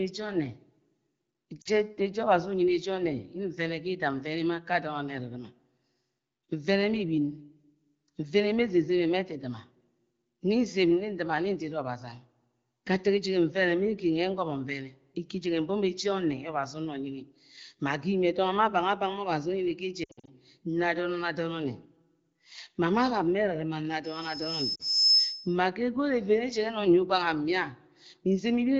eje ọnnẹ eje eto eje ọbazi unyi ni eje ọnnẹ mvene ga ida nvẹnẹ ma ibin mbẹvẹ ma ezezeme ma ẹdɨ dɨma m-nzen ni-ndɨma ni-ndiri ọbazi aru ga nta eje nwẹ nvẹnẹ ma ege nge ngomo nvẹnẹ ege eje nwẹ mbọmọ eje onne yẹ obazi una unyi ma ga imie dong yẹ bang-a-bang ye obazi unyi ni ege eje nwẹ nega adọn onne adọn ọnnẹ ma-ma bann be erɨrɨma na adọn ọnne adọn ọnne ma ga egot yẹ eje nwẹ ye nung nye ugbann am mia nin-nzeme ubin